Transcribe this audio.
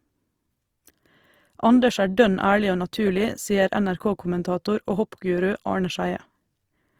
Anders er dønn ærlig og naturlig, sier NRK-kommentator og hoppguru Arne Scheie.